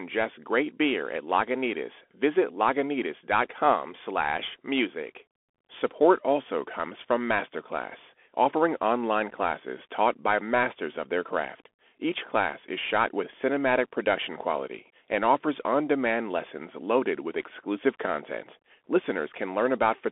just great beer at Lagunitas, visit lagunitas.com/music. Support also comes from Masterclass, offering online classes taught by masters of their craft. Each class is shot with cinematic production quality and offers on demand lessons loaded with exclusive content. Listeners can learn about